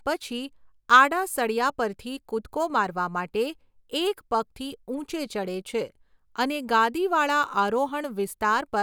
પછી આડા સળિયા પરથી કૂદકો મારવા માટે એક પગથી ઊંચે ચડે છે અને ગાદીવાળા આરોહણ વિસ્તાર પર